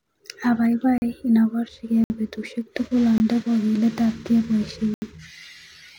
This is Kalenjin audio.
Abaibai inoborchike betushek tugul onde kokiletabge boishenyun.